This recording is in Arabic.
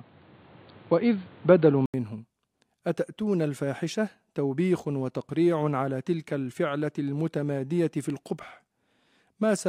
وإذ بدل منه أتأتون الفاحشة توبيخ وتقريع على تلك الفعلة المتمادية في القبح ما